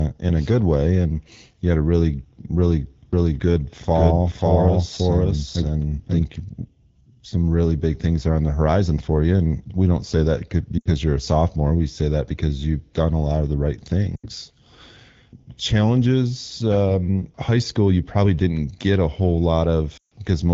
a in a good way and you had a really really good fall for us, and I think some really big things are on the horizon for you. And we don't say that because you're a sophomore. We say that because you've done a lot of the right things. Challenges, um, high school, you probably didn't get a whole lot of because